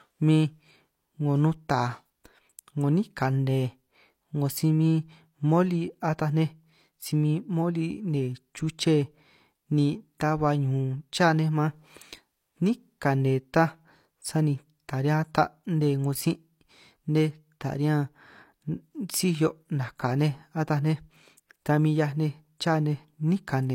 min 'ngo nuta, 'ngo 'nín kane, 'ngo si min moli ata nej, si min moli nne chuche ni ta ba ñun cha nej man, 'nín kane ta sani ta riñan ata nne 'ngo sin' nej ta riñan síj hio' naka nej ataj nej, ta min 'hiaj nej cha nej 'nín kane